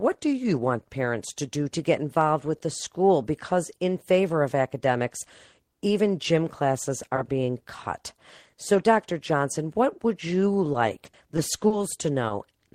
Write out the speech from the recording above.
what do you want parents to do to get involved with the school? Because in favor of academics, even gym classes are being cut. So, Dr. Johnson, what would you like the schools to know